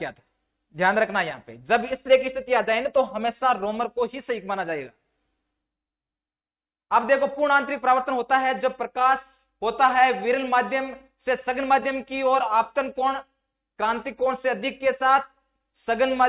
किया था ध्यान रखना यहां पे जब इस तरह की स्थिति आ जाए ना तो हमेशा रोमर को ही सही माना जाएगा अब देखो पूर्ण आंतरिक परावर्तन होता है जब प्रकाश होता है विरल माध्यम से सघन माध्यम की ओर आपतन कोण क्रांति कोण से अधिक के साथ सघन